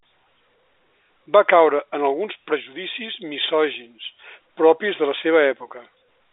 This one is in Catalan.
Va caure en alguns prejudicis misògins propis de la seva època.